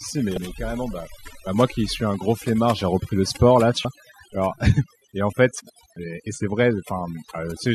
si, mais, mais carrément, bah, bah moi qui suis un gros flemmard, j'ai repris le sport là, tu vois. Alors, et en fait, et, c'est vrai, enfin, euh,